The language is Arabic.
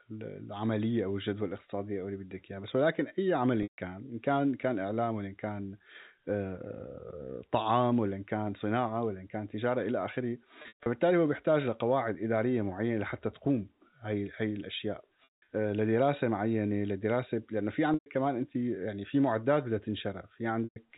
العمليه او الجدوى الاقتصاديه او اللي بدك اياه بس ولكن اي عمل كان ان كان كان اعلام ولا ان كان آه، آه، طعام ولا ان كان صناعه ولا ان كان تجاره الى اخره فبالتالي هو بيحتاج لقواعد اداريه معينه لحتى تقوم هاي هاي الاشياء آه، لدراسه معينه لدراسه لانه في عندك كمان انت يعني في معدات بدها تنشرى في عندك